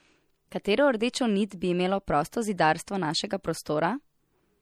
Katero rdečo nit bi imelo prostozidarstvo našega prostora?